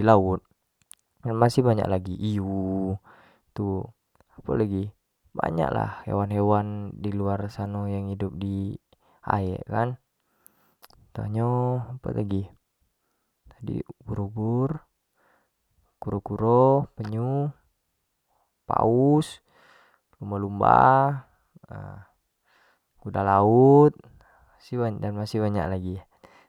laut itu masih banyak lagi hiu gitu apo lagi banyak lagi hewan-hewan di luar sano yang hidup di aek kan, contoh nyo apo lagi, sperti ubur-ubur, kuro-kuro, penyu, paus, lumba- lumab, kuda laut dan massih banyak lagi.